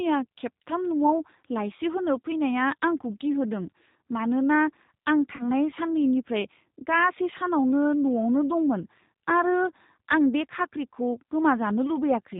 मैया खेबथाम न'आव लाइसि होनो फैनाया आंखौ गिहोदों, मानोना आं थांनाय साननैनिफ्राय गासै सानावनो न'आवनो दंमोन आरो आं बे खाख्रिखौ गोमाजानो लुबैयाखै।